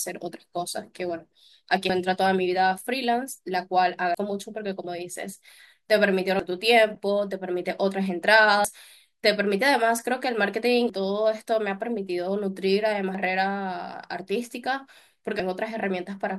hacer otras cosas que, bueno, aquí entra toda mi vida freelance, la cual agradezco mucho porque, como dices, te permite organizar tu tiempo, te permite otras entradas te permite además, creo que el marketing todo esto me ha permitido nutrir además carrera artística, porque tengo otras herramientas para